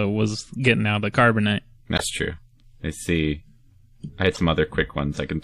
was getting out of carbonite. That's true. I see. I had some other quick ones I can